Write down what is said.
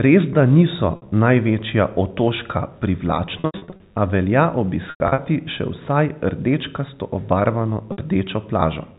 Resda niso največja otoška privlačnost, a velja obiskati še vsaj rdečkasto obarvano Rdečo plažo.